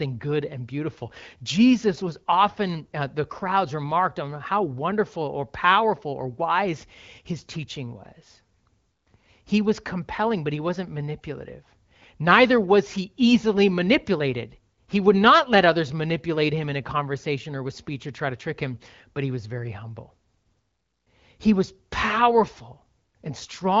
good and beautiful. Jesus was often, uh, the crowds remarked on how wonderful or powerful or wise his teaching was. He was compelling, but he wasn't manipulative. Neither was he easily manipulated. He would not let others manipulate him in a conversation or with speech or try to trick him, but he was very humble. He was powerful and strong